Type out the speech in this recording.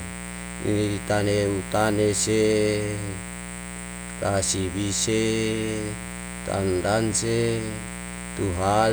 itane utane se, kasibi se, tandan se, tuhale,